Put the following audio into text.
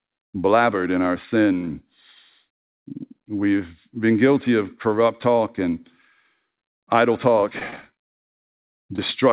blabbered in our sin. We've been guilty of corrupt talk and idle talk,